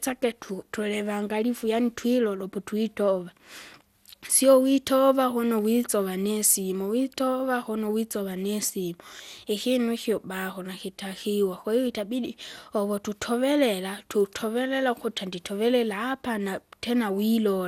tuvesage tu- tulivangalifu yaani twilole uputwitova. Sio witova kuno witsova witsova nisimu, witova kuno witsova nisimu, ikinu ikyo baho nakitakiwa, kwahiyo itabidi, ovotutoverela tutoverela ukuta nditoverere apa na tena wilola,